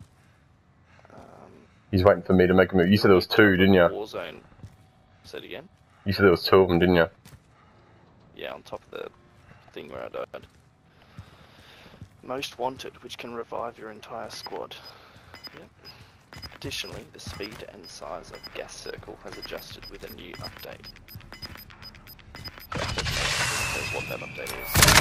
Um, He's waiting for me to make a move. You said there was two, didn't you? Warzone. Say it again? You said there was two of them, didn't you? Yeah, on top of the thing where I died. Most Wanted, which can revive your entire squad. Yep. Additionally, the speed and size of gas circle has adjusted with a new update. That's what that update